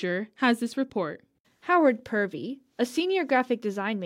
has this report. Howard Purvey, a senior graphic design